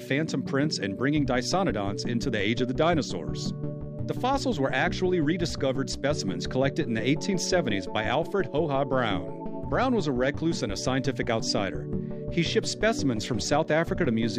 phantom prints and bringing dicynodonts into the age of the dinosaurs. The fossils were actually rediscovered specimens collected in the 1870s by Alfred Gogga Brown. Brown was a recluse and a scientific outsider. He shipped specimens from South Africa to museums